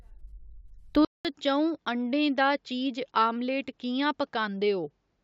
तुस च'ऊं अंडें दा चीज आमलेट कि'यां पकांदे ओ